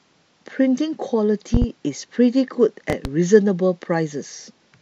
printing quality is pretty good at reasonable prices